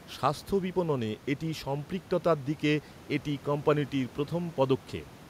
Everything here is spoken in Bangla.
স্বাস্থ্য বিপণনে একটি সম্পৃক্ততার দিকে এটি কোম্পানিটির প্রথম পদক্ষেপ।